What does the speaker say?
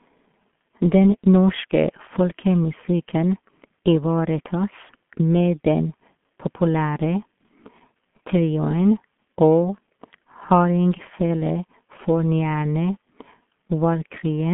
Den norske folkemusikken ivaretas med den populære trioen og hardingfelefornyerne Valkyrien